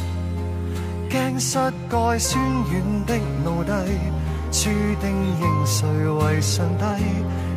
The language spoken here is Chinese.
惊失盖酸软的奴隶，注定应谁为上帝？